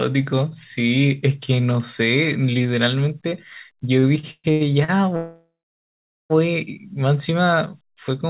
caótico. Sí, es que no sé, literalmente yo dije, ya, güey, más encima fue